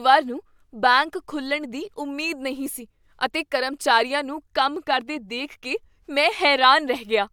ਨੂੰ ਬੈਂਕ ਖੁੱਲ੍ਹਣ ਦੀ ਉਮੀਦ ਨਹੀਂ ਸੀ ਅਤੇ ਕਰਮਚਾਰੀਆਂ ਨੂੰ ਕੰਮ ਕਰਦੇ ਦੇਖ ਕੇ ਮੈਂ ਹੈਰਾਨ ਰਹਿ ਗਿਆ।